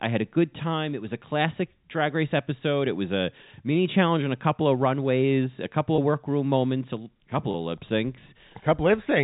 I had a good time. It was a classic drag race episode. It was a mini challenge and a couple of runways, a couple of workroom moments, a couple of lip syncs. A couple lip syncs,